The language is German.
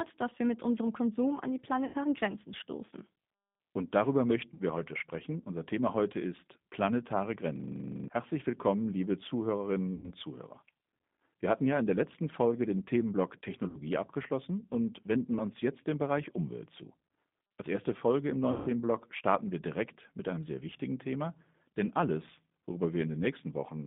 dass wir mit unserem Konsum an die planetaren Grenzen stoßen. Und darüber möchten wir heute sprechen. Unser Thema heute ist planetare Grenzen. Herzlich willkommen, liebe Zuhörerinnen Zuhörer. Wir hatten ja in der letzten Folge den Themenblock Technologie abgeschlossen und wenden uns jetzt dem Bereich Umwelt zu. Als erste Folge im neuen Themenblock starten wir direkt mit einem sehr wichtigen Thema, denn alles, worüber wir in den nächsten Wochen